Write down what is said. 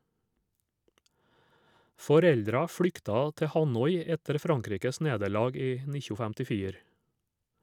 Foreldra flykta til Hanoi etter Frankrikes nederlag i 1954.